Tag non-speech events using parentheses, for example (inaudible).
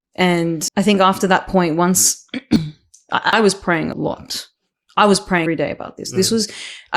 And I think after that point, once (clears throat) I, I, was praying lot, I was praying every day about this. Mm. This was,